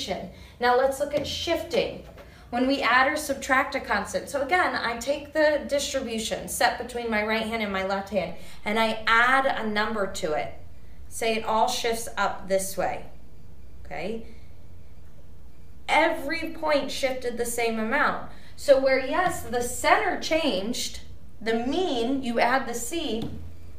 Now let's look at shifting. When we add or subtract a constant, so again, I take the distribution set between my right hand and my left hand, and I add a number to it. Say it all shifts up this way, okay? Every point shifted the same amount. So where yes, the center changed, the mean, you add the C,